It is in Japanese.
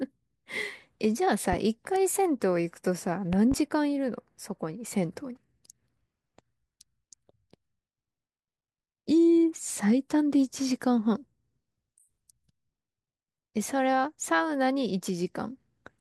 え、じゃあさ、一回銭湯行くとさ、何時間いるのそこに、銭湯に。えー、最短で1時間半。え、それはサウナに1時間。